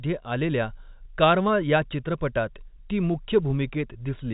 आलेल्या कारवां या चित्रपटात ती मुख्य भूमिकेत दिसली.